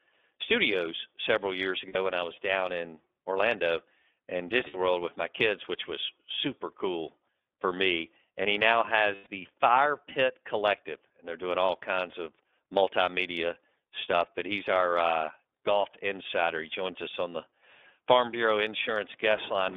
studios several years ago when I was down in Orlando and Disney World with my kids, which was super cool for me. And he now has the Fire Pit Collective, and they're doing all kinds of multimedia stuff. But he's our uh, golf insider. He joins us on the Farm Bureau Insurance Guest Line.